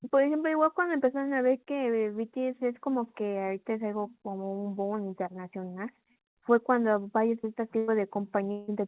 por ejemplo, igual cuando empezaron a ver que BTS es como que ahorita es algo como un boom internacional, fue cuando varios de este tipo de compañías